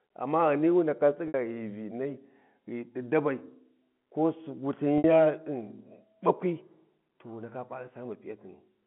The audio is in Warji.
Amma Ghani wu ndaka tsiga ghi vinsi, ghi di dabai ko sin wulthin ya um bakwai to wu ndaka ba ussaini bu p’iyatinu